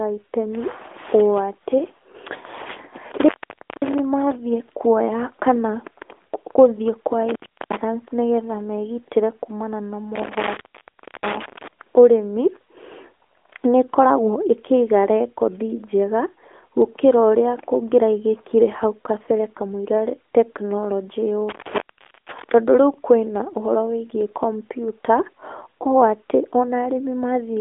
itemi ũ atĩ, mathĩĩ kũoya kana gũthiĩ kwa insuarance, nĩgetha megĩtĩre kũmana na ũrĩmi, nĩkoragwo ĩkĩiga rekondĩ njega gũkĩra ũrĩa kũgĩraigĩkĩre haũ kambere kamũira tekinoronjĩ yũke, tondũ rĩũ kwĩna ũhoro wĩgiĩ kompiuta ũũ atĩ, ona arĩmi mathiĩ